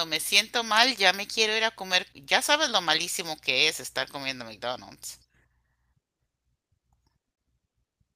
me siento mal, ya me quiero ir a comer. Ya sabes lo malísimo que es estar comiendo McDonald's,